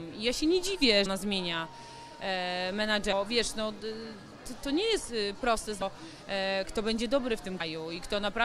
I ja się nie dziwię, ona zmienia e, menadżerów, bo wiesz, no, to, to nie jest y, proste kto, e, kto będzie dobry w tym kraju i kto naprawdę